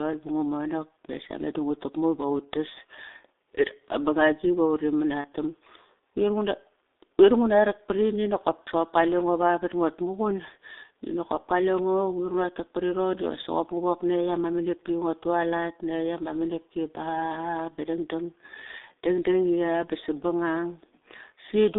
bungu monak basa me du ngu tukmu va utas. Ma bangagi iva uri manatam. Quir ngu na rak parini nokop sop kale ngo vavat nguat muqun. Dinakop kalengo, quir nguna tak prirong doqop sop ngu wok na yekt ama manapki, ngua tualat na yekt ama manapki ba, ba dangdang, dangdang i a ba sabangang si